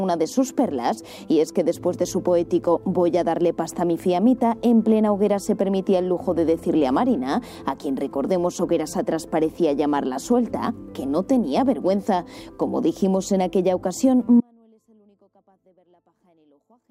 una de sus perlas, y es que después de su poético voy a darle pasta a mi fiamita, en plena hoguera se permitía el lujo de decirle a Marina, a quien recordemos hogueras atrás parecía llamarla suelta, que no tenía vergüenza. Como dijimos en aquella ocasión, Manuel